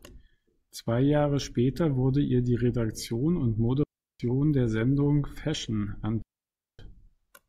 Zwei Jahre später wurde ihr die Redaktion und Moderation der Sendung „Fashion“ anvertraut.